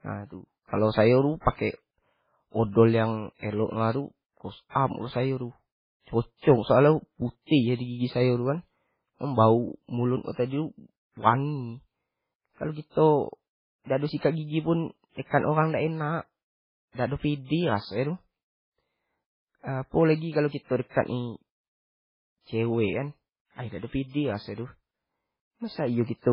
tu, nah itu kalo sayo tu pake odol yang elok close up yang itu cocok putih, wangi. kalo ak gosok